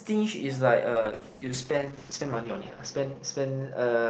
stinge is like uh you spend spend money on it ah spend spend uh